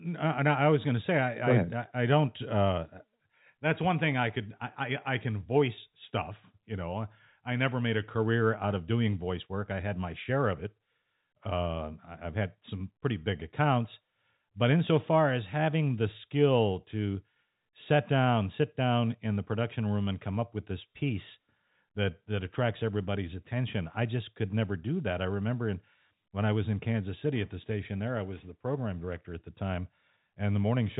no, uh, I was going to say I I, I, don't. Uh, that's one thing I could I, I, I can voice stuff. You know, I never made a career out of doing voice work. I had my share of it. Um, I've had some pretty big accounts but insofar as having the skill to set down, sit down in the production room and come up with this piece that that attracts everybody's attention, I just could never do that. I remember in, when I was in Kansas City at the station there, I was the program director at the time and the morning show